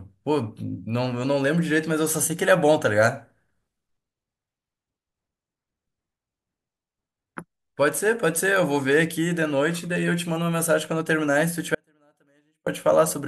Pô, não, eu não lembro direito, mas eu só sei que ele é bom, tá ligado? Pode ser, pode ser, eu vou ver aqui de noite, daí eu te mando uma mensagem quando eu terminar, e se tu tiver pode falar sobre